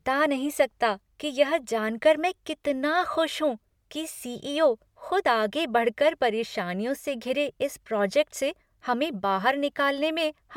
बता नहीं सकता कि यह जानकर मैं कितना खुश हूँ कि सी.ई.ओ. खुद आगे बढ़कर परेशानियों से घिरे इस प्रोजेक्ट से हमें बाहर निकालने में